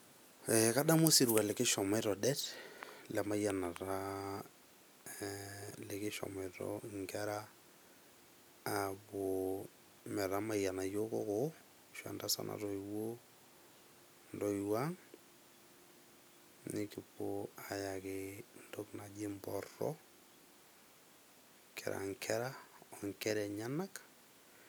Ee kadamu osirua likishomoito det lemayianata ,kilishomoito ee inkera ,nikishomoita metamayiana yiook kokoo ashu entasat natoiwuo ang. Nikipuo ayakientoki naji imporo kira inkera